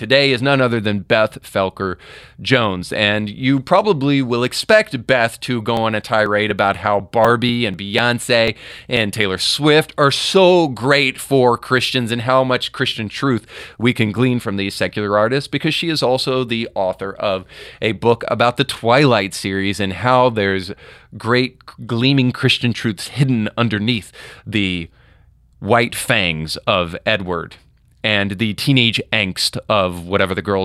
Today is none other than Beth Felker Jones. And you probably will expect Beth to go on a tirade about how Barbie and Beyonce and Taylor Swift are so great for Christians and how much Christian truth we can glean from these secular artists, because she is also the author of a book about the Twilight series and how there's great gleaming Christian truths hidden underneath the white fangs of Edward and the teenage angst of whatever the girl's